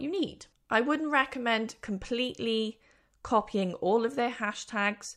you need. I wouldn't recommend completely copying all of their hashtags